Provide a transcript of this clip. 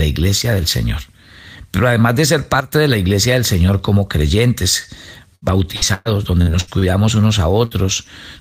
iglesia del Señor. Pero además de ser parte de la iglesia del Señor como creyentes, bautizados, donde nos cuidamos unos a otros,